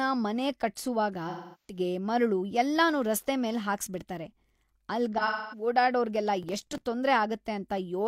ಮನೆ ಕಟ್ಸುವಾಗ ಇಟ್ಗೆ, ಮರಳು ಎಲ್ಲನೂ ರಸ್ತೆ ಮೇಲ್‌ ಹಾಕಿಸ್ಬಿಡ್ತಾರೆ,‌ ಅಲ್ಲ್ ಗಾಡಿಲ್ ಓಡಾಡೋರ್ಗೆಲ್ಲ ಎಷ್ಟ್‌ ತೊಂದ್ರೆ‌ ಆಗತ್ತೆ ಅಂತ